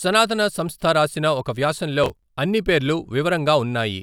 సనాతన సంస్థ రాసిన ఒక వ్యాసంలో అన్ని పేర్లు వివరంగా ఉన్నాయి.